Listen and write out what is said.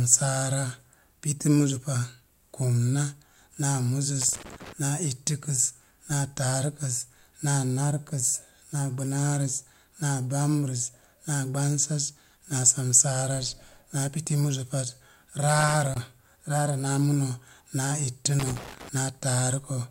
samsaara, piti muzə pa, komna. Naa muzəz, naa ittəkəz, naa taarəkəz, na narkəz, naa gbonaarəz, naa bambrəz, naa gbansa, na samsaaraz, naa piti muzə pa. Raarə, raarə naa mulol, naa ittənayi, naa taarukə,